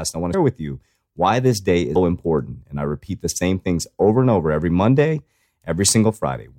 I want with you why this day is important. And I repeat the same things over and over every Monday, every single Friday.